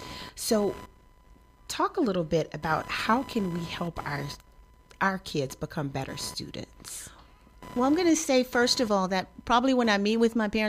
So, talk a little bit about how can we help our our kids become better students? Well, I'm going to say, first of all, that probably when I meet with my parents